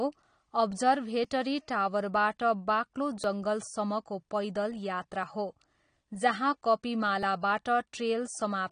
observatory टावरबाट बाक्लो जङ्गलसम्मको पैदल यात्रा हो जहाँ कपिमालाबाट ट्रेल समाप्त